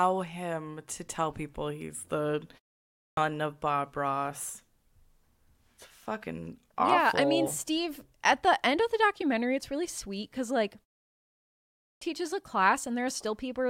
him to tell people he's the son of Bob Ross. It's fucking awful. Yeah, I mean Steve at the end of the documentary it's really sweet cuz like teaches a class and there are still people